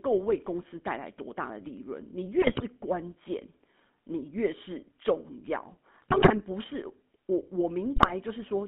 够为公司带来多大的利润。你越是关键，你越是重要。当然不是，我我明白，就是说，